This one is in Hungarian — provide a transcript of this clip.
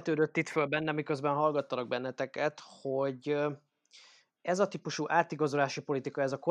vetődött itt föl bennem, miközben hallgattalak benneteket, hogy ez a típusú átigazolási politika, ez a